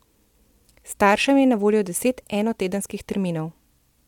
Staršem je na voljo deset enotedenskih terminov.